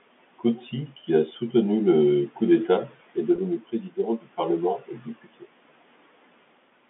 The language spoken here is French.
Koudsi qui a soutenu le coup d'État, est devenu président du parlement et député.